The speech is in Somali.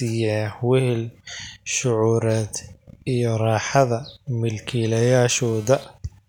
siiya wehel shucuureed iyo raaxada milkiilayaashooda.